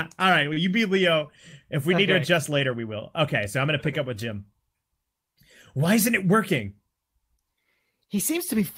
right, well, you be Leo. If we need okay. to adjust later, we will. Okay, so I'm gonna pick up with Jim. Why isn't it working? He seems to be